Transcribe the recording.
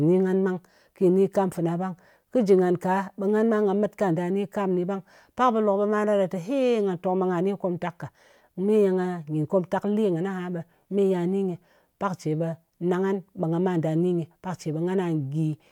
ni ngan ɓang, ki ni kam fana ɓang. Kɨ jɨ nan ka, ɓe ngan ɓang nga met ka nɗa ni kam kɨni ɓang. Pak ɓe lok ɓe mana ɗa te hey, nga tong ɓe nga ni komtak ka me ye nga, nyìn kòmtak le ngan aha, me yà ni nyɨ. Pak ce ɓe nang ngan, ɓe nga ma ɗa ni nyɨ. Pak ce ɓe nga na gyi